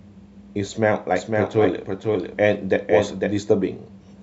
it smelt like petroleum and that was disturbing